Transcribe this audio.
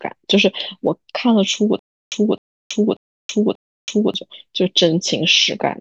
感，就是我看了初舞就就真情实感